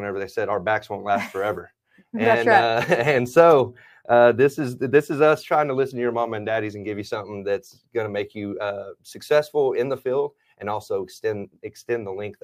whenever they said our backs won't last forever and right. uh, and so uh, this is this is us trying to listen to your mama and daddies and give you something that's going to make you uh, successful in the field and also extend extend the length